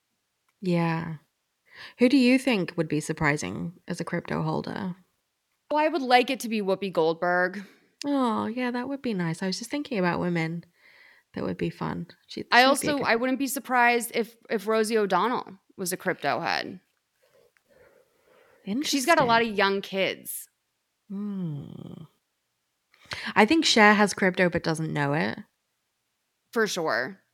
Yeah. Who do you think would be surprising as a crypto holder? Well, I would like it to be Whoopi Goldberg. Oh, yeah, that would be nice. I was just thinking about women. That would be fun. She, I also I wouldn't be surprised if if Rosie O'Donnell was a crypto head. She's got a lot of young kids. Hmm. I think Cher has crypto but doesn't know it. For sure.